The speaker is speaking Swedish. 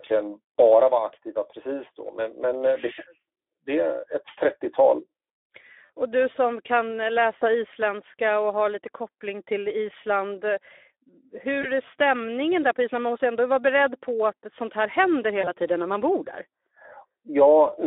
verkligen bara var aktiva precis då, men, men eh, det, det är ett 30-tal. Och du som kan läsa isländska och har lite koppling till Island, hur är stämningen där på Island? Man måste ändå vara beredd på att sånt här händer hela tiden när man bor där. Ja,